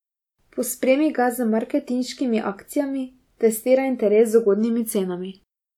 Pospremi ga z marketinškimi akcijami, testira interes z ugodnimi cenami.